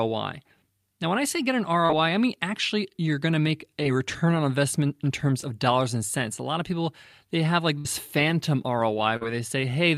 ROI. Now, when I say get an ROI, I mean actually you're going to make a return on investment in terms of dollars and cents. A lot of people, they have like this phantom ROI where they say, hey,